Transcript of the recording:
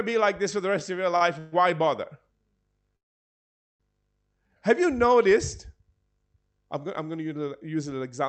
be like this for the rest of your life. Why bother? Have you noticed? I'm going to use a little example